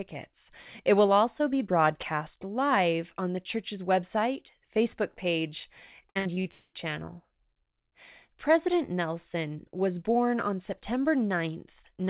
tickets. It will also be broadcast live on the church's website Facebook page, and YouTube channel. President Nelson was born on September 9,